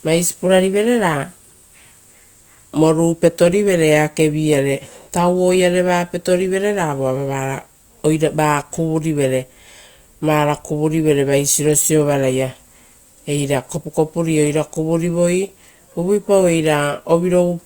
purarivere ra voru petorivere eakevi-iare, tauo iare va petorivere ra voava va kuvurivere, va kuvuirevere vaisiro siovaraia eira kopukopuri, oira kuvurivoi, uvuipauei ra ovi rovu